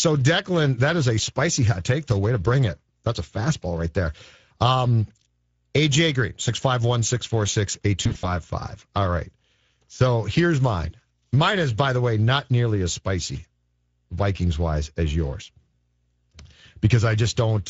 so Declan, that is a spicy hot take though. Way to bring it. That's a fastball right there. Um, AJ Green, 651 646 All right. So here's mine. Mine is, by the way, not nearly as spicy, Vikings wise, as yours. Because I just don't,